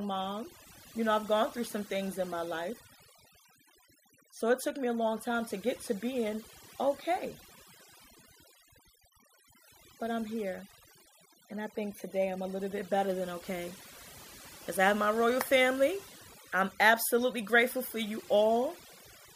mom. You know, I've gone through some things in my life. So it took me a long time to get to being okay. But I'm here. And I think today I'm a little bit better than okay. Because I have my royal family. I'm absolutely grateful for you all.